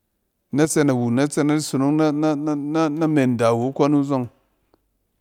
nɛ-nɛ-nɛ menda wu akɔn wu zɔng nɛ-nɛ-nɛ menda wu akɔn wu zɔng.